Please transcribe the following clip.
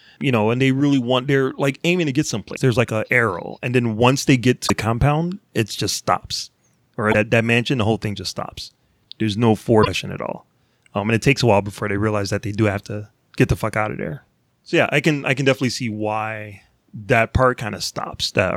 you know, and they really want, they're like aiming to get someplace. There's like a arrow. And then once they get the compound, it just stops. Or that, that mansion, the whole thing just stops. There's no forward progression at all. Um, and it takes a while before they realize that they do have to get the fuck out of there. So yeah, I can, I can definitely see why that part kind of stops that,